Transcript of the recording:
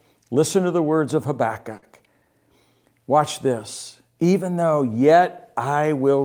Listen to the words of Habakkuk. Watch this. Even though yet I will